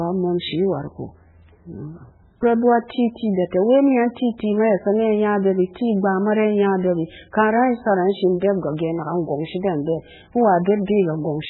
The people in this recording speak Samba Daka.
a momsi wariko wora bu a tee tee'e e te'a wee mii an tee tee'e ma e ma saren nan e nya beb bi tee ba'an ma e ma saren nen e nya bebbi karan e saran sen beb ga gee naken gongsi den bee e waa gongsi